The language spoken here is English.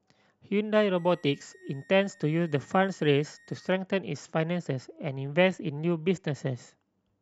Hyundai Robotics intends to use the funds raise to strengthen its finances and invest in new businesses